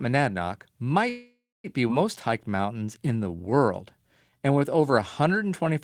Monadnock might be most hiked mountains in the world. And with over 125,000